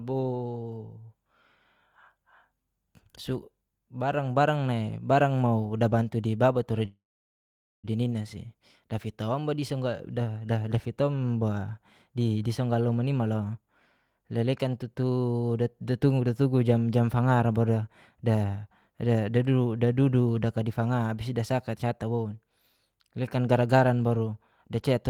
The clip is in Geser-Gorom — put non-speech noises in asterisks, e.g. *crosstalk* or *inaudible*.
waboooo, *hesitation* barang barang ne barang mau dabantu dibaba tura dininasi *unintelligible* dafitomba disonggalomanima lo lelekan tutu *hesitation* datugu jam jam fangara *unintelligible* dadudu dakandi fanga abis itu desaka siatawo, lekan gara garan baru de cet tura